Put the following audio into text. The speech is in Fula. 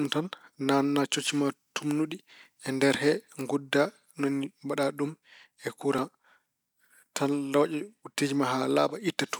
ɗum tan naatna comci ma tuumnuɗi e nder he, ngudda. Ni woni mbaɗa ɗum e kuraŋ, tan lawƴa wutteeji ma haa laaɓa, itta